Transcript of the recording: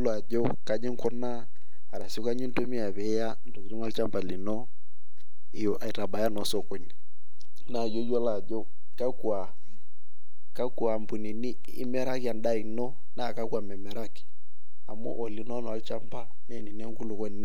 ajo kaji inkunaa esiai aitabaya naa osokoni naa iyie oyiolo ajo, kakua ampunini imiraki edaa ino naa kakua nimiraki. amu olino taa olchampa naa olino enkulupuoni